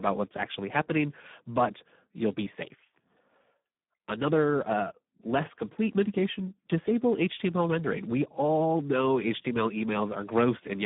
about what's actually happening, but you'll be safe. Another uh, less complete mitigation, disable HTML rendering. We all know HTML emails are gross and